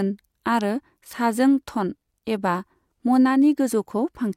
दोन आरो साजों थन एबा म'नानि गोजौखौ फांथे।